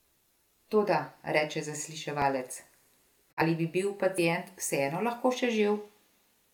Toda, reče zasliševalec, ali bi bil pacient vseeno lahko še živ?